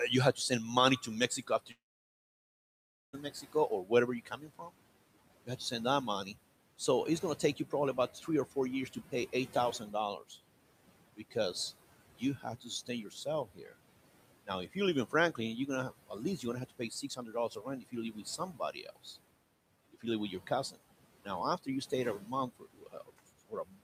you had to send money to Mexico after in Mexico or wherever you're coming from. You had to send that money. So it's going to take you probably about three or four years to pay eight thousand dollars because you have to sustain yourself here. Now, if you live in Franklin, you're gonna have, at least you're gonna have to pay six hundred dollars a rent if you live with somebody else, if you live with your cousin. Now, after you stayed a month for, uh, for a,